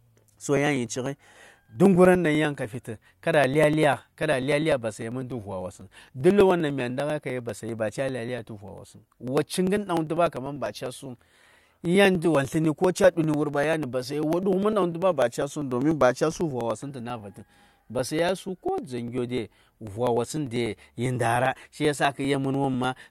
To yan yi ci:yi, duk ngərwon ɗaŋ kafi tə, kada a lya lya-kada a lya lya Basayi mən tə vwawosəng. Duk ləb won ɗaŋ mya ndaghai ka yel Basayi ba ca: lya lya̱ tə vwa vəŋ, o ci gən ɗaŋ tu ba kaman ba ca: suŋ yan yandu ko yan ca ɗuni nə wurba Basayi wo ɗugh mən ɗaŋ tu ɓa ba ca: suŋ:ba ca: domin ba ca: su tə tu vwa wosəng tə na: vati vəŋ, Basayi a su ko dzaŋgyo de vwawosən yi nda:ra. Shiyasa kə yel mən wopm ma,